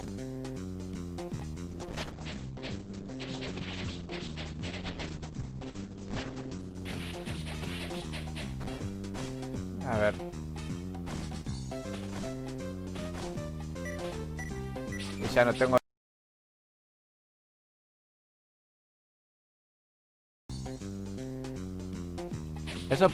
A ver. Y ya no tengo Eso